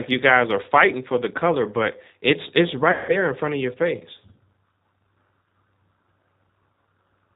you guys are fighting for the color, but it's it's right there in front of your face.